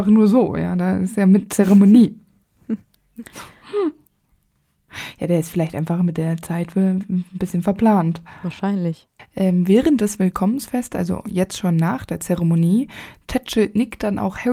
nur so. Ja, da ist ja mit Zeremonie. Ja, der ist vielleicht einfach mit der Zeit ein bisschen verplant. Wahrscheinlich. Ähm, während des Willkommensfest, also jetzt schon nach der Zeremonie, tätschelt Nick dann auch